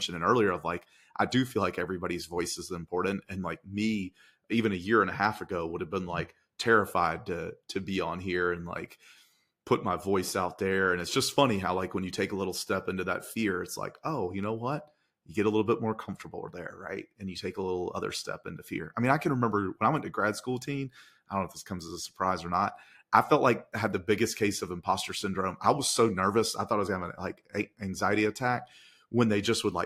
mentioning earlier of like I do feel like everybody's voice is important and like me even a year and a half ago would have been mm. like terrified to to be on here and like put my voice out there and it's just funny how like when you take a little step into that fear it's like oh you know what you get a little bit more comfortable there right and you take a little other step into fear i mean i can remember when i went to grad school Tine i don't know if this comes as a surprise or not I felt like I had the biggest case of imposter syndrome. I was so nervous. I thought I was having like anxiety attack when they just would like